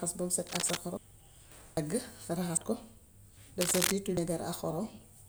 raxas bam set ak sa xorom, dagg raxasaat ko, def sa tuuti bineegar ak xorom,